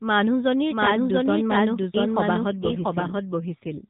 মানুহজনীৰ তাত দুজন মানুহ এই সবাহত বহিছিল